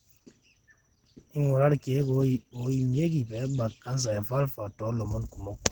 ingura ilkeek oimieki pebaak cancer evulva to lomon kumok